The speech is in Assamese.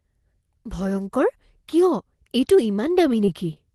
ভয়ংকৰ? কিয়? এইটো ইমান দামী নেকি?